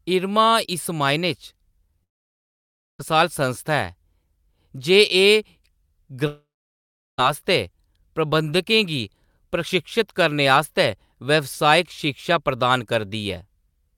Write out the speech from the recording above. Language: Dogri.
इरमा इस मायने च बेमसाल संस्था ऐ जे एह्‌‌ आस्तै प्रबंधकें गी प्रशिक्षत करने आस्तै व्यावसायिक शिक्षा प्रदान करदी ऐ।